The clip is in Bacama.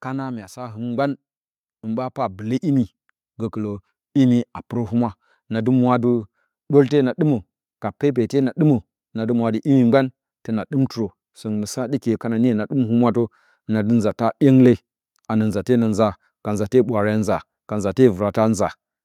kana mya so hɨ gban hɨn ɓaa pira bɨlə imi, gəkɨlə imi a pɨra humwa, nadɨ mwa dɨ, ɗwolte na dɨm ka pepete na ɗɨma, nadɨ mwa adɨ imi gban təna ɗɨm tɨrə, səngɨn nə sa ɗɨki hɨn kana ɗɨm hummatə, nadɨ nza ta ɗyengle, nə nzate, na nza ka nzate ɓwaare, a nza, ka nzate vɨrə a nza,